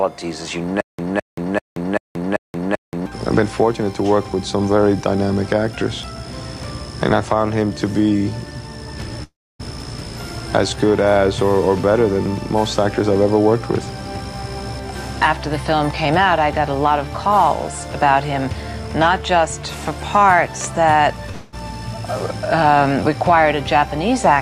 qualities, is you never I've been fortunate to work with some very dynamic actors, and I found him to be as good as or, or better than most actors I've ever worked with after the film came out, I got a lot of calls about him, not just for parts that um, required a Japanese